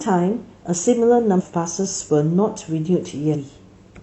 time a similar number of passes were not renewed yearly